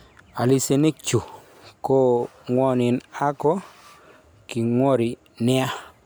Alisenik chu ko ng'wonen ako kingwori nia